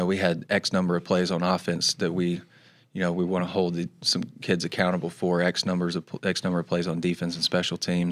know, we had X number of plays on offense that we. You know, we want to hold the, some kids accountable for X numbers of X number of plays on defense and special teams.